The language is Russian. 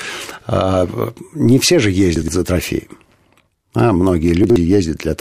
а, не все же ездят за трофеем. А многие люди ездят для